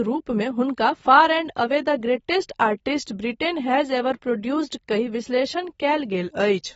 रूपमे हुनका far and away the greatest artist Britain has ever produced कहि विश्लेषण कयल गेल अछि।